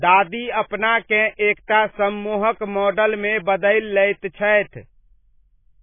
दादी अपनाकेँ एक टा सम्मोहक मॉडलमे बदलि लैत छथि ।